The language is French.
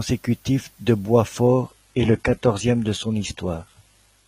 consécutif de Boitsfort et le quatorzième de son histoire.